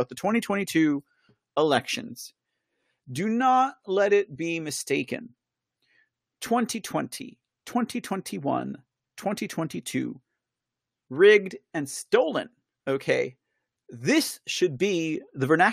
the 2022 elections. Do not let it be mistaken. 2020, 2021, 2022 rigged, and stolen. Okay. This should be the